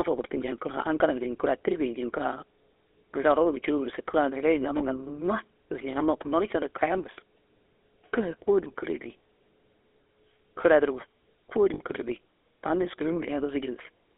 nafa gurti nceŋ kara aŋkala gurti nceŋ kara têrbiye nceŋ kara neere orro numa cûrowu gisig kara neere ini dagima ginna gisi nceŋ amma i kunnoo ru coo na kirayaan bes. Kara ai kôoli ini kirigire bêi kara ai durume kôoli kirigire tani nêski nuruu mire duzu jiiŋa ru durume